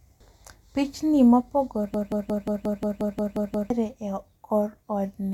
Pichni mopogore nitiere e kor od